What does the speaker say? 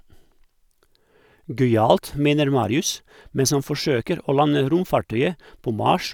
- Gøyalt, mener Marius, mens han forsøker å lande romfartøyet på